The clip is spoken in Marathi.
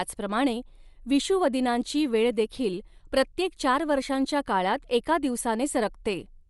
त्याचप्रमाणे, विषुवदिनांची वेळ देखील प्रत्येक चार वर्षांच्या काळात एका दिवसाने सरकते.